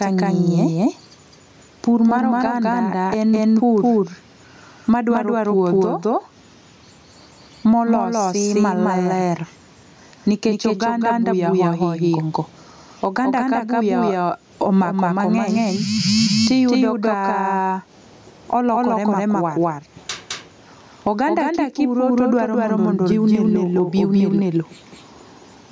ka ang'iye. Pur mar oganda en pur ma dwaro puodho molosi maler nikech oganda buya oingo, oganda ka buya omako mang'eny, ti iyudo ka olokore ma kwar. oganda ki ni puro to odwa ni ojiwne lo obiwne lo.